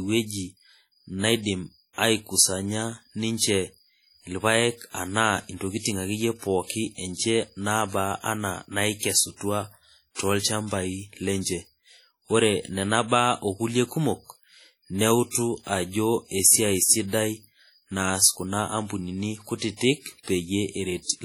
iwejitin neitumoki ninche aikusanya ntokiting enye anaa irpaek ena ntokiting akeyie pookin enche naba ana naikesutua toolchampai lenche. ore Nena baa ikulie kumok ,neutu ajo esiai sidai naas kuna ampunini kutitik peyei eret